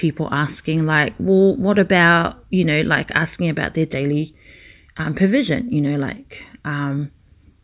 people asking, like, well, what about, you know, like asking about their daily um, provision, you know, like um,